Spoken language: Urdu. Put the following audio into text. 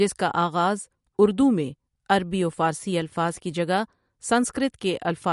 جس کا آغاز اردو میں عربی و فارسی الفاظ کی جگہ سنسکرت کے الفاظ